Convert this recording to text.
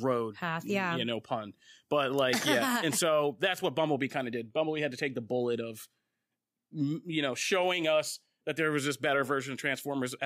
road path. Yeah, you know, pun. But like, yeah, and so that's what Bumblebee kind of did. Bumblebee had to take the bullet of, you know, showing us that there was this better version of Transformers